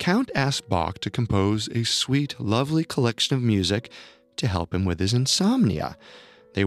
Count asked Bach to compose a sweet, lovely collection of music to help him with his insomnia. They